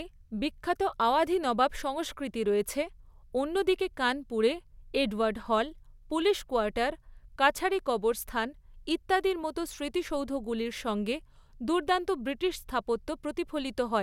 বিখ্যাত আওয়াধি নবাব সংস্কৃতি রয়েছে, অন্যদিকে কানপুরে এডওয়ার্ড হল, পুলিশ কোয়ার্টার, কাছারি কবরস্থান ইত্যাদির মতো স্মৃতিসৌধগুলির সঙ্গে দুর্দান্ত ব্রিটিশ স্থাপত্য প্রতিফলিত হয়।